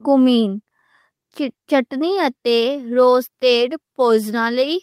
کیومن چٹنی اتے روسٹڈ پوجنا لئی